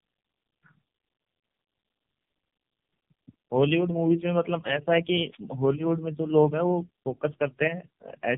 Hollywood movies में मतलब ऐसा है कि हॉलीवुड में जो लोग हैं वो फोकस करते हैं